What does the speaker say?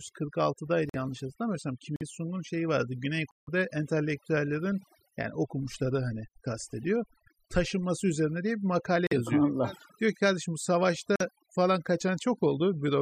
1946'daydı yanlış hatırlamıyorsam Kim Il-sung'un şeyi vardı. Güney Kore'de entelektüellerin yani okumuşları hani kastediyor. Taşınması üzerine diye bir makale yazıyor. Allah. Diyor ki kardeşim bu savaşta falan kaçan çok oldu.